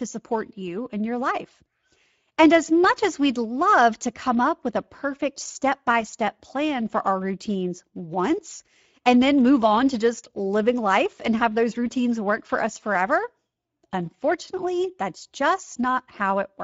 support you in your life. And as much as we'd love to come up with a perfect step by step plan for our routines once and then move on to just living life and have those routines work for us forever, unfortunately, that's just not how it